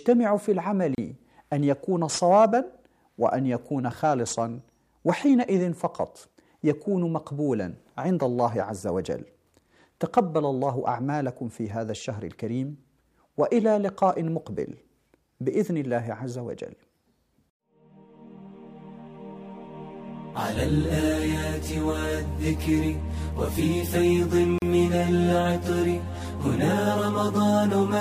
يجتمع في العمل ان يكون صوابا وان يكون خالصا وحينئذ فقط يكون مقبولا عند الله عز وجل تقبل الله اعمالكم في هذا الشهر الكريم والى لقاء مقبل باذن الله عز وجل. على الآيات والذكر وفي فيض من العطر هنا رمضان